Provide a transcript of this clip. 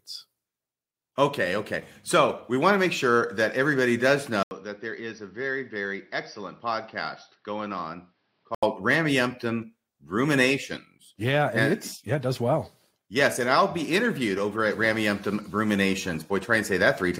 Okay, okay. So we want to make sure that everybody does know that there is a very, very excellent podcast going on called Empton Ruminations. Yeah, and, and, it's yeah, it does well. Yes, and I'll be interviewed over at Empton Ruminations. Boy, try and say that three